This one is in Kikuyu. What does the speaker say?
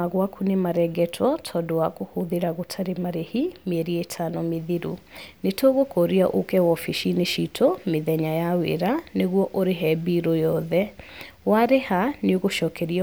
gwaku nĩmarengetwo tondũ wa kũhũthĩra gũtarĩ marĩhi, mieri ĩtano mĩthiru. Nĩtũgũkũria ũke wobici-inĩ citũ, mĩthenya ya wĩra, nĩguo ũrĩhe birũ yothe, warĩha, nĩũgũcokerio